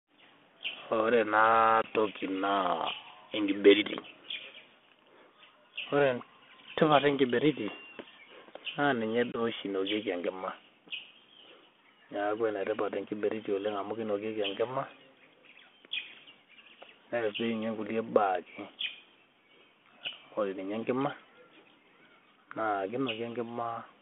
ore ena toki naa enkiberiti . ore entipat enkiberiti ,naa ninye oshi inokieki enkima . niaku ene tipat enkiberiti oleng amu kinokieki enkima neas dii ninye nkulie baa . ore ninye enkima naa kinoki enkima